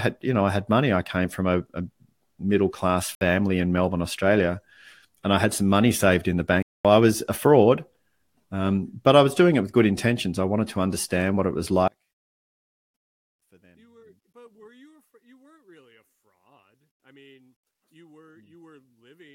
had you know I had money. I came from a, a middle class family in Melbourne, Australia, and I had some money saved in the bank. I was a fraud, um, but I was doing it with good intentions. I wanted to understand what it was like for them. You were, but were you? A, you weren't really a fraud. I mean, you were mm. you were living